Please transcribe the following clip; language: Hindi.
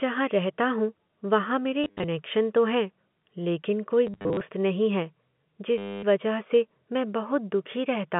जहाँ रहता हूँ वहाँ मेरे मेरे कनेक्शन तो हैं लेकिन कोई दोस्त नहीं है जिसकी वजह से मैं बहुत दुखी रहता